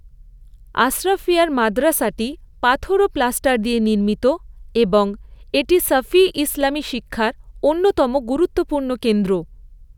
আশরাফিয়ার মাদ্রাসাটি পাথর ও প্লাস্টার দিয়ে নির্মিত এবং এটি শাফিঈ ইসলামী শিক্ষার অন্যতম গুরুত্বপূর্ণ কেন্দ্র।